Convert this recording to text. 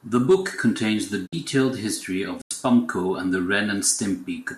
The book contains the detailed history of Spumco and the Ren and Stimpy